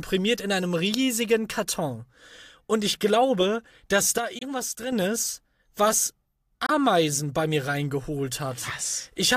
komprimiert in einem riesigen Karton. Und ich glaube, dass da irgendwas drin ist, was Ameisen bei mir reingeholt hat. Was? Ich